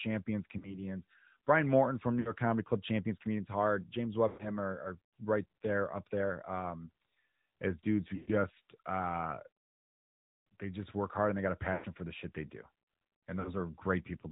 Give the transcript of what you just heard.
champions comedians. Brian Morton from New York Comedy Club champions comedians hard. James Webb him are, are right there up there um, as dudes who just uh, they just work hard and they got a passion for the shit they do and are great people